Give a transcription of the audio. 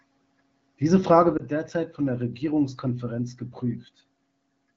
Diese Frage wird derzeit von der Regierungskonferenz geprüft.